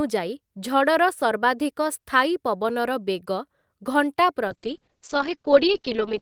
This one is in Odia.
ଅନୁଯାୟୀ ଝଡ଼ର ସର୍ବାଧିକ ସ୍ଥାୟୀ ପବନର ବେଗ ଘଣ୍ଟା ପ୍ରତି ଶହେ କୋଡିଏ କିଲୋମିଟର